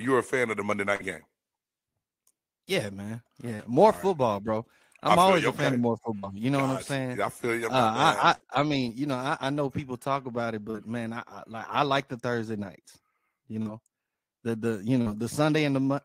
You were a fan of the Monday night game. Yeah, man. Yeah, more football, bro. I'm always you, a fan okay. of more football. You know God, what I'm saying? I feel you. Uh, I, I, I mean, you know, I, I know people talk about it, but man, I, I like I like the Thursday nights. You know, the the you know the Sunday and the